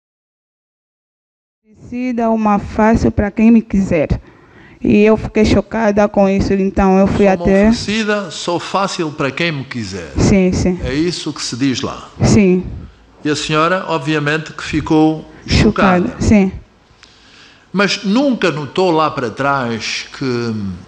Sou uma oferecida. Sou uma oferecida, uma fácil para quem me quiser. E eu fiquei chocada com isso, então eu fui até Sou oferecida sou fácil para quem me quiser. Sim, sim. É isso que se diz lá. Sim. E a senhora, obviamente, que ficou chocada. chocada. Sim. Mas nunca notou lá para trás que